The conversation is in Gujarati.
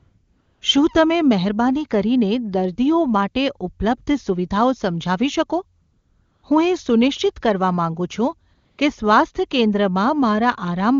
શું તમે મહેરબાની કરીને દર્દીઓ માટે ઉપલબ્ધ સુવિધાઓ સમજાવી શકો? હું એ સુનિશ્ચિત કરવા માંગુ છું કે સ્વાસ્થ્ય કેન્દ્રમાં મારા આરામ